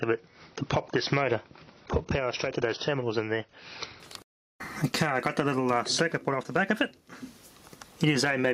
of it to pop this motor. Put power straight to those terminals in there. Okay, I got the little uh, circuit board off the back of it. It is a